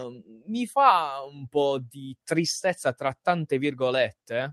mi fa un po' di tristezza tra tante virgolette.